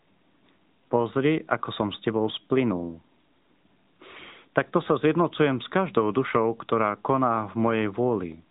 pozri, ako som s tebou splinul. Takto sa zjednocujem s každou dušou, ktorá koná v mojej vôli.